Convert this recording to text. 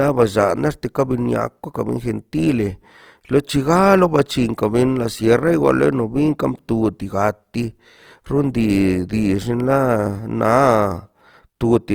lox nadikaꞌ nachi kule oxtə lleta tin lo nin wa nil runna wa ti nia kwa lordika nakan nllu na la kabka loi ukan lli wxniako we chinchi wnia a more kan xune luego a bi ba bin bisa bisawa tanto nllute no mal novio tanto nllu no mal novio bisa nia kole llule llule na kan